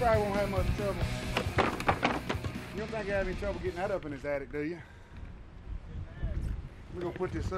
don't think you have any trouble getting that up in this attic, do you? We're gonna put this